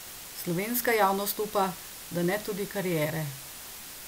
Slovenska javnost upa, da ne tudi kariere!